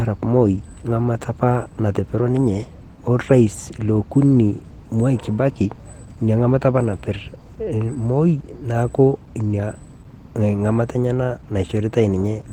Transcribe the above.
Arap Moi ng'amaata apa natepero ninye. O rais le ukuni Mwai Kibaki enia ng'amaat apa napeer Moi naaku enia ng'amata enye ena naishore ninye